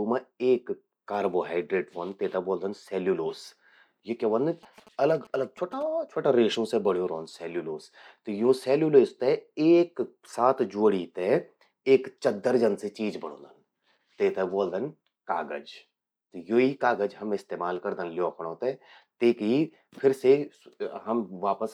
तूमां एक कार्बोहाइड्रेट ह्वंद तेते ब्वोल्दन सेल्यूलोस। यो क्या ह्वंद अलग अलग छ्वोटा छ्वोटा रेश्यूं से बड़्यूं रौंद सेल्यूलोस। त यूं सेल्यूलोस ते एक साथ ज्वोड़ि ते एक चद्दर जनसि चीज बड़ौंदन। तेते ब्वोल्दन कागज। यो ही कागज हम इस्तेमाल करदन ल्योखड़ों ते। ते कि ही फिर से हम वापस